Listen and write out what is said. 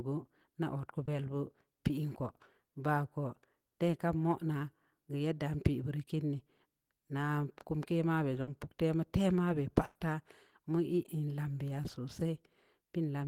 gu ndaa, odkuvel beud piin koo, baa ko dai kan moonaa, geu yedda npii beu rii kiini, naa kumke mabe zong puktemu, tem mabe paah taa, mu ii in lambeya sosai, bin lameun